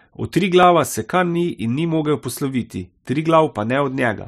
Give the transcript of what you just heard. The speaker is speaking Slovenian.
Od Triglava se kar ni in ni mogel posloviti, Triglav pa ne od njega.